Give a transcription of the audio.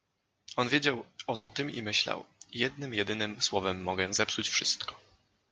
On wiedział o tym i myślał: — Jednym jedynym słowem mogę zepsuć wszystko.